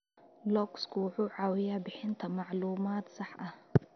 Logs-ku wuxuu caawiyaa bixinta macluumaad sax ah.